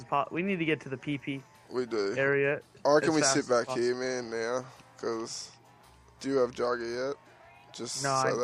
as possible. We need to get to the PP. We do area. Or can we sit back here, man? Now, because do you have Jogger yet? Just no, so